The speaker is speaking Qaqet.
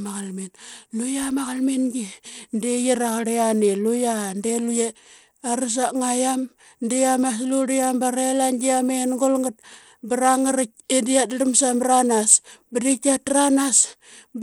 ma qalmin. Luqia ma qalmingi de qi raqarliani luqia de luqe ara sakngaiqam di ama skurliam ba ralaing de amengul ngat ba ra ngaritk i da yat drlam sa maranas. Ba diip tranas